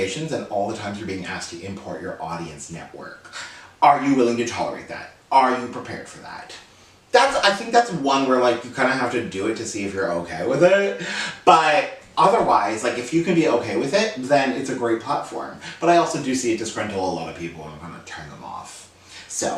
and all the times you're being asked to import your audience network. Are you willing to tolerate that? Are you prepared for that? That's, I think that's one where, like, you kind of have to do it to see if you're okay with it, but Otherwise, like if you can be okay with it, then it's a great platform. But I also do see it disgruntle a lot of people and I'm gonna turn them off. So,